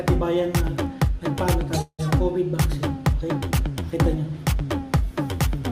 katibayan na nagpaano tayo ng COVID vaccine. Okay? Kita nyo.